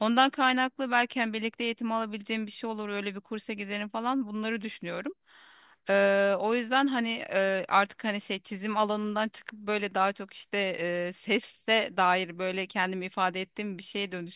Ondan kaynaklı belki hani birlikte eğitim alabileceğim bir şey olur, öyle bir kursa giderim falan bunları düşünüyorum. Eee, o yüzden hani eee, artık hani şey çizim alanından çıkıp böyle daha çok işte eee, sesse dair böyle kendimi ifade ettiğim bir şeye dönüşsün